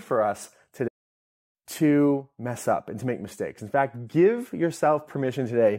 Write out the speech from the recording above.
for us today to mess up and to make mistakes? In fact, give yourself permission today